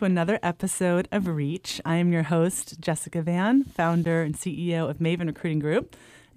another episode of Reach. I am your host, Jessica Vann, founder and CEO of Maven Recruiting Group.